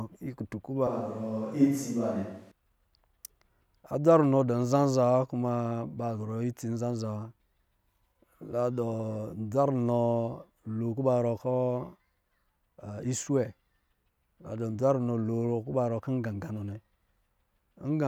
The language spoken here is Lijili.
kutu kɔ̄ ba zɔrɔ itsi ba nnɛ. Adza runɔ dɔ̄ nza-nza wa kuma ba zɔrɔ itsi ba nza-nza wa. la dɔ̄ ndza runɔ lo kɔ̄ ba rɔɔ kɔ̄ iswewe, la dɔ̄ dza runɔ lorɔ kɔ̄, kɔ̄ rɔ kɔ̄ ngagaganɔ nnɛ.